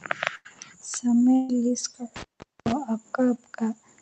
samee liis cusub oo agabka